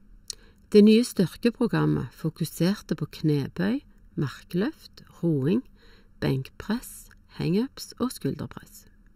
Det nye styrkeprogrammet fokuserte på knebøy, markløft, roing, benkpress, hang ups og skulderpress.